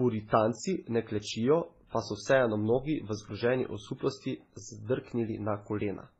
Puritanci ne klečijo, pa so vseeno mnogi v zgroženi osuplosti zdrknili na kolena.